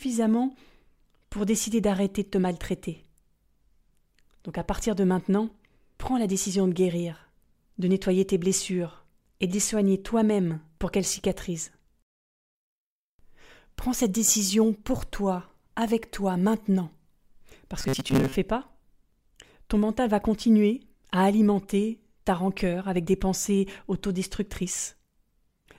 suffisamment pour décider d'arrêter de te maltraiter. Donc à partir de maintenant, prends la décision de guérir, de nettoyer tes blessures et de soigner toi-même pour qu'elles cicatrisent. Prends cette décision pour toi, avec toi, maintenant. Parce que si tu ne le fais pas, ton mental va continuer à alimenter ta rancœur avec des pensées autodestructrices,